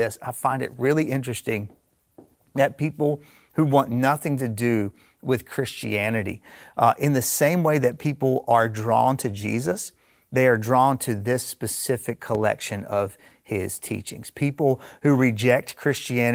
this. I find it really interesting that people who want nothing to do with Christianity, uh, in the same way that people are drawn to Jesus, they are drawn to this specific collection of his teachings. People who reject Christianity